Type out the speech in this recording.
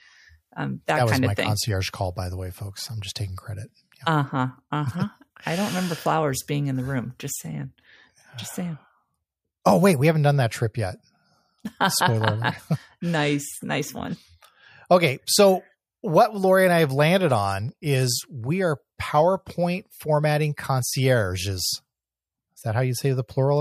Um, that, that kind of thing. concierge call, by the way, folks. I'm just taking credit. Yeah. Uh huh. Uh huh. I don't remember flowers being in the room. Just saying. Just saying. Oh wait, we haven't done that trip yet. Spoiler. nice, nice one. Okay, so what Lori and I have landed on is we are PowerPoint formatting concierges. Is that how you say the plural